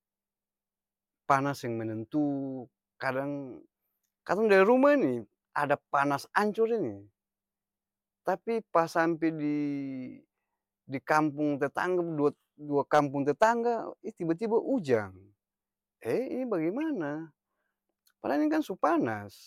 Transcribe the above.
Tana seng menentu, kadang katong dari rumah ini, ada panas ancor ini, tapi pas sampe di di-kampung tetangga dua't dua-kampung tetangga, ih tiba-tiba ujang! Eee ini bagemana? Padahal ini kan su panas,